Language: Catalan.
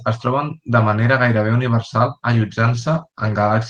es troben de manera gairebé universal allotjant-se en galàxies